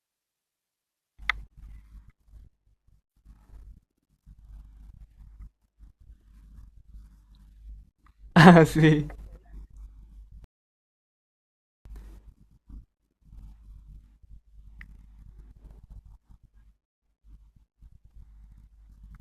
Ah, sí.